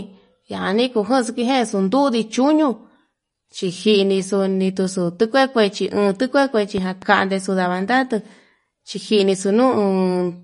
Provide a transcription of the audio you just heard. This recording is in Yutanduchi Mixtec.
yani kujoxo nindexu nudii chuño chijinixu ndikixu ndukue kuechi, uun tuu kue kuechijan kava ndexuu navandatu chijinixuu nuu